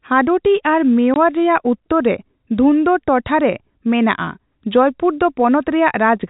ᱦᱟᱰᱳᱴᱤ ᱟᱨ ᱢᱮᱣᱟᱨ ᱨᱮᱭᱟᱜ ᱩᱛᱛᱚᱨ ᱨᱮ ᱫᱷᱩᱱᱫᱚᱨ ᱴᱚᱴᱷᱟ ᱨᱮ ᱢᱮᱱᱟᱜᱼᱟ, ᱡᱚᱭᱯᱩᱨ ᱫᱚ ᱯᱚᱱᱚᱛ ᱨᱮᱭᱟᱜ ᱨᱟᱡᱽᱜᱟᱲ